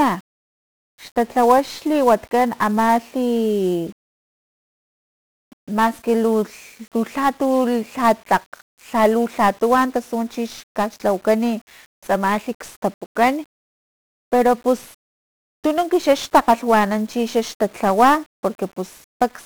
xtalhawa xliwat kan amalhi maski lha lu- lu lhatu lhatlak lhalu lha tuwan tasu unchi xkaxlhawakani tsamalhi stapukan pero pus tununk xax takgalhwanan chixax talhawa porque pus paks